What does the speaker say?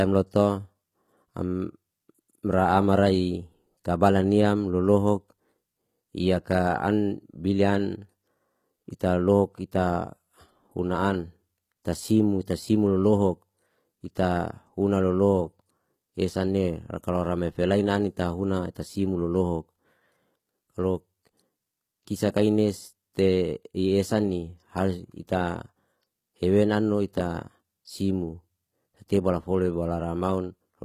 lotu, am ra amara'i kabala niam loohuk, i yaka an bilyan, ita lohuk, ita huna'an tasimu tasimu lolohuk, ita huna lolohuk. esane ra kalaurame felay nani tahuna tasimu lolohuk, lohuk kisa kainis te esani hal ita, hiwa nanloita simu, hete balafoli balara maun